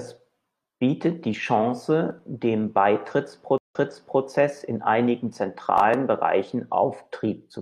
Das bietet die Chance, dem Beitrittsprozess in einigen zentralen Bereichen Auftrieb zu